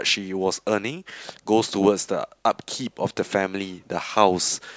she was earning goes towards the upkeep of the family the house